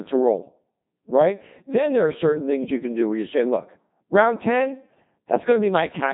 it to roll, right? Then there are certain things you can do where you say, look, round 10, that's going to be my catch